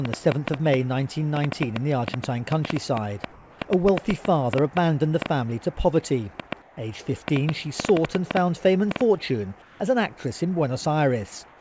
on the 7th of May 1919 in the Argentine countryside. A wealthy father abandoned the family to poverty. Aged 15, she sought and found fame and fortune as an actress in Buenos Aires.